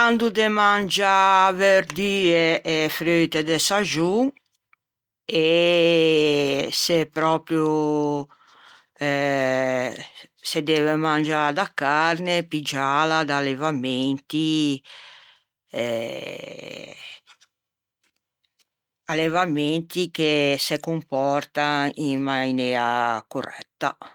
de mangiâ verdue e frute de saxon e se proprio eh se deve mangiâ da carne, piggiâla da allevamenti che se compòrtan in mainea corretta.